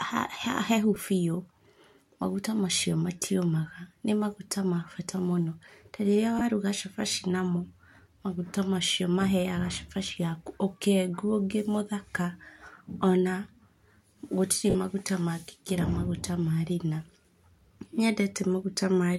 hahehu biũ, maguta macio matiũmaga. Nĩ maguta ma bata mũno. Rirĩa waruga shabashi namo, maguta macio maheaga shabashi yaku ũkengu ũngĩ mũthaka ona gũtirĩ maguta mangĩkĩra maguta ma Rina. Ninyendeta maguta ma